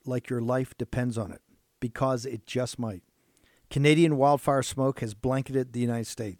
like your life depends on it, because it just might. Canadian wildfire smoke has blanketed the United States,